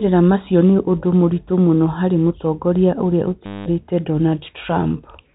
macio nĩ ũndũ mũritũ mũno harĩ Mũtongoria ũrĩa ũtigarĩte Donald Trump.